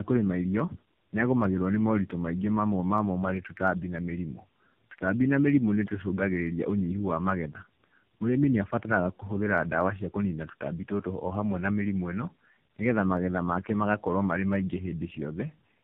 akũrĩma irio, nĩ agũmagĩrwo nĩ moritũ maingĩ mamwe mamo marĩ tũtambi na mĩrimũ, tũtambi na mĩrimũ nĩ tũcũngagĩrĩria ũnyihu wa magetha, mũrĩmi nĩ abataraga kũhũthĩra dawa cia kũnina tũtambi tũtũ o hamwe na mĩrimũ ĩno, nĩgetha magetha make magakorwo marĩ maingĩ hĩndĩ ciothe,